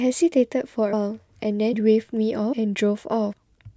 hesitated for while and then waved me off and drove off